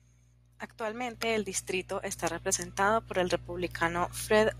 Actualmente el distrito está representado por el Republicano Fred